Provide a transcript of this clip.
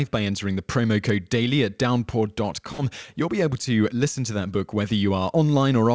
by entering the promo code daily at downpour.com, you'll be able to listen to that book whether you are online or